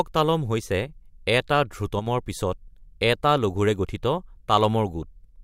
তালম হৈছে ১টা ধ্ৰুতম, তাৰ পিছত 1 টা লঘুৰে, গঠিত তালমৰ গোট।